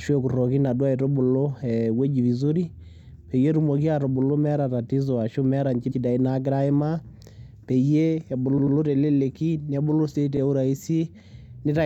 ashu ekuroki inaduoo aitubulu e ewueji vizuri peyie etumoki atubulu meeta tatizo ashu meeta nchidai naagira aimaa peyie ebulu teleleki , nebulu si te uraisi , nitau